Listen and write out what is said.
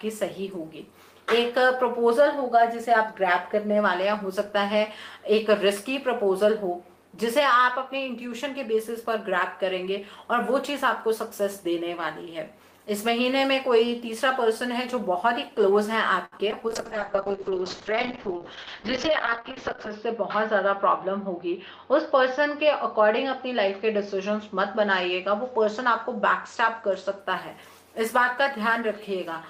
सही होगी एक प्रपोजल होगा जिसे आप ग्रैप करने वाले हो सकता है एक रिस्की प्रपोजल हो जिसे आप अपने इंट्यूशन के बेसिस पर ग्रैप करेंगे और वो चीज आपको सक्सेस देने वाली है इस महीने में कोई तीसरा पर्सन है जो बहुत ही क्लोज है आपके हो सकता है आपका कोई क्लोज फ्रेंड हो जिसे आपकी सक्सेस से बहुत ज्यादा प्रॉब्लम होगी उस पर्सन के अकॉर्डिंग अपनी लाइफ के डिसीजन मत बनाइएगा वो पर्सन आपको बैकस्टैप कर सकता है इस बात का ध्यान रखिएगा